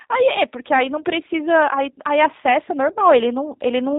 Aí é, porque aí não precisa, aí, aí acessa normal, ele não, ele não